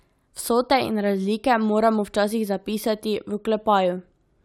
Vsote in razlike moramo včasih zapisati v oklepaju.